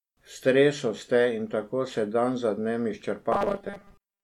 V stresu ste in tako se dan za dnem izčrpavate.